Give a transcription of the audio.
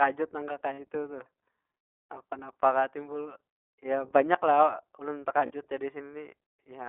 Takajut nang kakaytu tuh. Napa- napa kah timbul, ya banyak lah ulun tekajut di sini nih.